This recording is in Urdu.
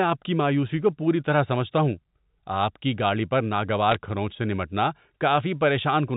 آپ کی مایوسی کو پوری طرح سمجھتا ہوں۔ آپ کی گاڑی پر ناگوار کھرونچ سے نمٹنا کافی پریشان کن